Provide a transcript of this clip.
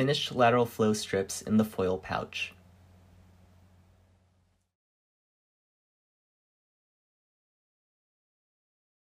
finished lateral flow strips in the foil pouch.